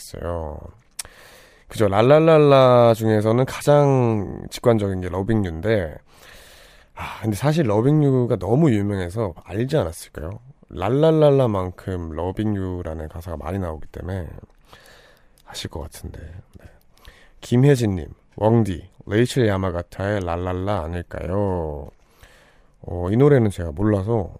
생각했어요. 그죠. 랄랄랄라 중에서는 가장 직관적인 게 러빙유인데, 아, 근데 사실 러빙유가 너무 유명해서 알지 않았을까요? 랄랄랄라만큼 러빙유라는 가사가 많이 나오기 때문에 아실 것 같은데. 네. 김혜진님, 왕디, 레이첼 야마가타의 랄랄라 아닐까요? 어, 이 노래는 제가 몰라서